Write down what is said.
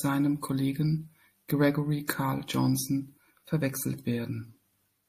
seinem Kollegen Gregory Carl Johnson verwechselt werden.